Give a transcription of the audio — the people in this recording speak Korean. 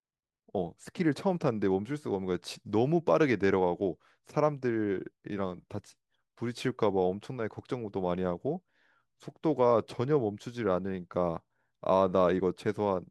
어, 스키를 처음 탔는데 멈출 수가 없는 거야. 치- 너무 빠르게 내려가고 사람들이랑 다치 부딪힐까 봐 엄청나게 걱정도 많이 하고 속도가 전혀 멈추지를 않으니까 아, 나 이거 최소한